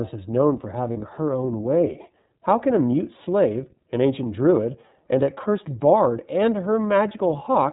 is known for having her own way. How can a mute slave, an ancient druid, and a cursed bard and her magical hawk,